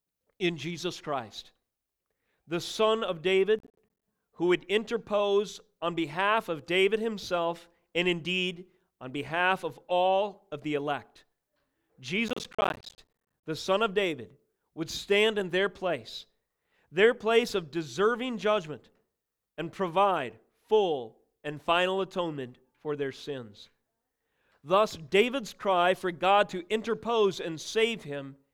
in Jesus Christ the son of David, who would interpose on behalf of David himself and indeed on behalf of all of the elect. Jesus Christ, the son of David, would stand in their place, their place of deserving judgment, and provide full and final atonement for their sins. Thus, David's cry for God to interpose and save him